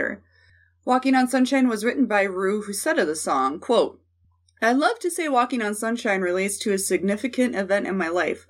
Walking on Sunshine was written by Rew, who said of the song, quote, I love to say Walking on Sunshine relates to a significant event in my life,